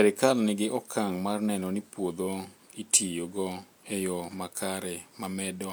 Serikal nigi okang' mar neno ni puodho itiyo go e yo makare ma medo